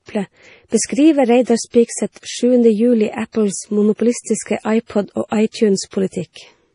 eple" beskriver Reidar Spigseth 7. juli Apples monopolistiske iPod- og iTunes-politikk.